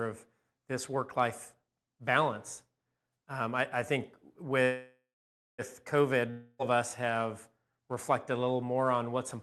of this work-life balance? Um, I, I think with COVID, of us have reflected a little more on what's